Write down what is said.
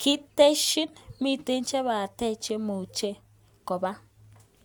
Kiteshi, miten chepatech chemucheng kopa.